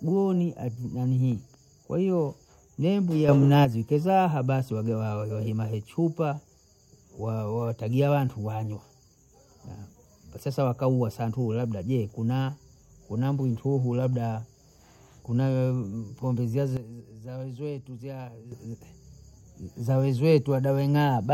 gooni havi nanihii, kwa hiyo membu ya mnazi keza habasi wajawa waya hima chupa, wategea wantu wanywe, sasa wakahua wa santuhu labda je kunaa, kuna mbwi ntuhu labda kuna za wezwetu wadawe ng'aa,